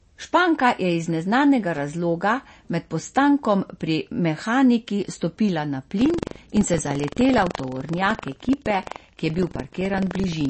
Španka je iz neznanega razloga med postankom pri mehanikih stopila na plin in se zaletela v tovornjak ekipe, ki je bil parkiran v bližini.